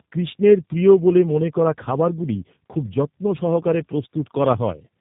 কৃষ্ণের প্রিয় বলে মনে করা খাবারগুলি খুব যত্ন সহকারে প্রস্তুত করা হয়।